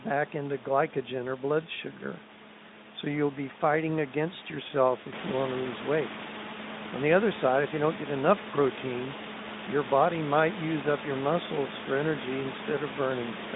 back into glycogen or blood sugar. So you'll be fighting against yourself if you want to lose weight. On the other side, if you don't get enough protein, your body might use up your muscles for energy instead of burning